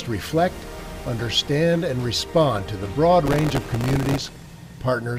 reflect, understand, and respond to the broad range of communities, partners,